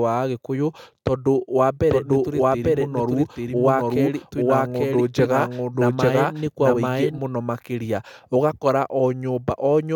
rwa Agĩkũyũ tondũ wa mbere nĩ tĩri mũnoru, wa kerĩ twina ng'ũndũ njega na maaĩ nĩ kwa wũingĩ mũno makĩria, ũgakora o nyũmba o